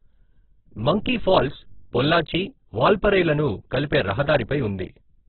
Monkey falls Pollachi, వాల్పరైలను కలిపే రహదారిపై ఉంది.